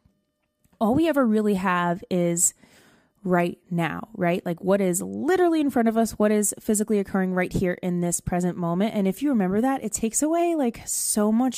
all we ever really have is right now, right? Like what is literally in front of us, what is physically occurring right here in this present moment. And if you remember that, it takes away like so much